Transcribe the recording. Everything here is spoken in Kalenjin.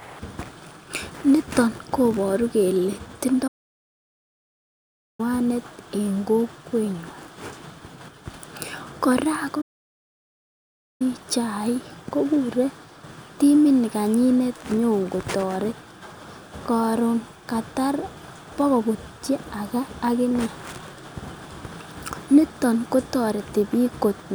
Niton koboru kole tindo nenywanet en kokwenywan. Kora ko chaik, ko kure timit nikanyinet inyokotoret koron katar bokobutyi age ak ine. Nito kotoreti kot